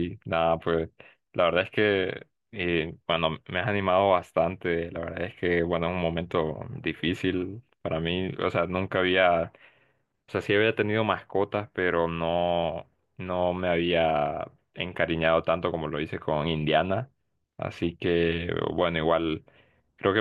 nada, pues la verdad es que, eh, bueno, me has animado bastante. La verdad es que, bueno, es un momento difícil para mí. O sea, nunca había, o sea, sí había tenido mascotas, pero no, no me había encariñado tanto como lo hice con Indiana. Así que, bueno, igual, creo que